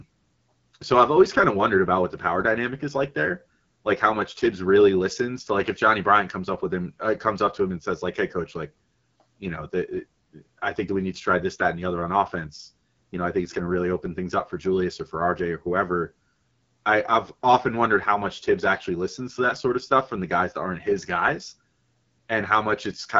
so I've always kind of wondered about what the power dynamic is like there, like how much Thibs really listens to, like if Johnny Bryant comes up with him, uh, comes up to him and says, like, hey, coach, like, you know, the, uh, I think that we need to try this, that, and the other on offense. You know, I think it's going to really open things up for Julius or for RJ or whoever I, I've often wondered how much Thibs actually listens to that sort of stuff from the guys that aren't his guys, and how much it's kind